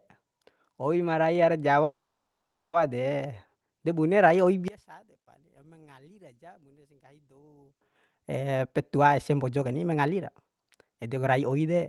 oi ma rai ara jawa de bune rai oi biasa depa ni mengalira aja bunesi nggahi dou petua ese mbojo kani mengalira ede ku rai oi de